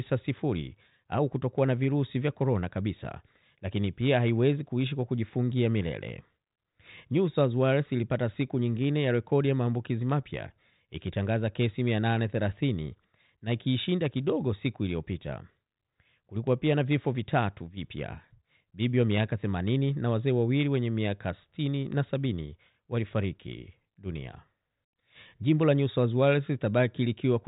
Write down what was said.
visa sifuri au kutokuwa na virusi vya korona kabisa, lakini pia haiwezi kuishi kwa kujifungia milele. New South Wales ilipata siku nyingine ya rekodi ya maambukizi mapya ikitangaza kesi 830 na ikiishinda kidogo siku iliyopita. Kulikuwa pia na vifo vitatu vipya. Bibi wa miaka 80 na wazee wawili wenye miaka 60 na 70 walifariki dunia. Jimbo la New South Wales litabaki likiwa